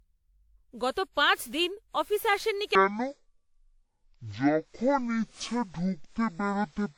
গত পাঁচ দিন অফিসে আসেননি কেন? যখন ইচ্ছা ঢুকতে বেরোতে